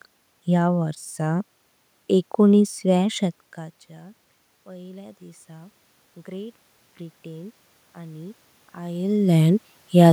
वर्षा एकोणिसाव्या शतकाच्या। पैलया दिसा ग्रेट ब्रिटन आनी आयर्लंड या